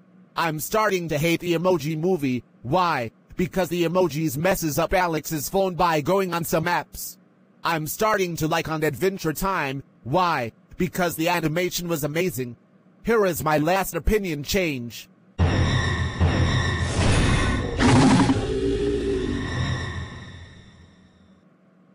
I'm starting to hate the emoji movie. Why? Because the emojis messes up Alex's phone by going on some apps. I'm starting to like on Adventure Time. Why? Because the animation was amazing. Here is my last opinion change.